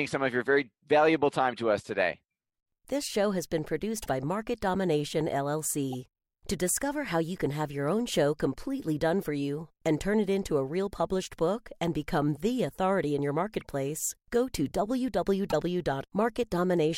some of your very valuable time to us today. This show has been produced by Market Domination LLC. To discover how you can have your own show completely done for you and turn it into a real published book and become the authority in your marketplace, go to www.marketdominationllc.com